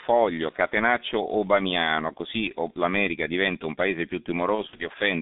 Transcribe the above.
foglio Catenaccio Obamiano, così l'America diventa un paese più timoroso di offendere